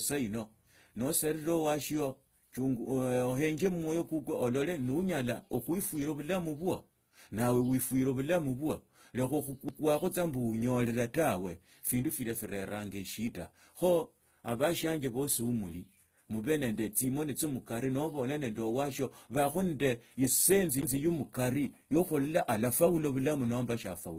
bulamu bwo nawe oefwirabulamu bwo lekha khukhwakhu tsa mbu unyorire tawe findu fila bireraanga eshida kho abosi beshianje wo muli mube nende tsimoni tsiomukari nabola nende washio bakhu nende isensi ya mukari yokhulola arafaula bulamu nomba shiafaula